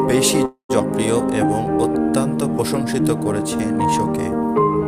বেশি জনপ্রিয় এবং অত্যন্ত প্রশংসিত করেছে নিশোকে